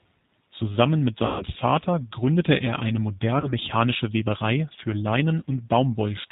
Zusammen mit seinem Vater gründete er eine moderne mechanische Weberei für Leinen und Baumwollstoffe.